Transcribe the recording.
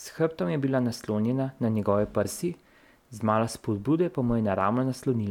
hrbtom je bila naslonjena na njegove prsi, z malo spodbude pa mu je na ramo naslonila